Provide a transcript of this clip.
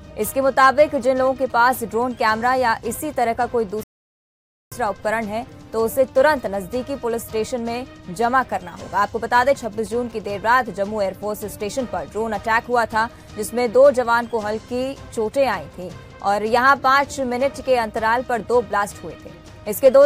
इसके मुताबिक जिन लोगों के पास ड्रोन कैमरा या इसी तरह का कोई दूसरा उपकरण है तो उसे तुरंत नजदीकी पुलिस स्टेशन में जमा करना होगा आपको बता दें 26 जून की देर रात जम्मू एयरफोर्स स्टेशन पर ड्रोन अटैक हुआ था जिसमें दो जवान को हल्की चोटें आई थी और यहां पांच मिनट के अंतराल पर दो ब्लास्ट हुए थे इसके दो